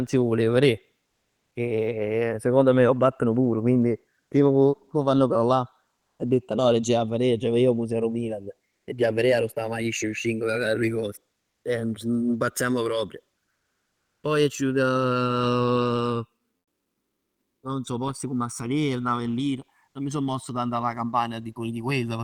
Siro 'o vulev verè. E secondo me 'o abbatn pur, quindi primm ch' 'o fann crollà ho detto no l'aggia ji 'a vedè, aggia ji 'o museo rò Milan. Aggia ji 'a verè addo sta 'a maglia 'e Shevchenko. Nun pazziamm proprj. Poj agg jut non so posti comm 'a Saliern, Avellin, non mi so mosso tanto dalla Campania al di fuori di quello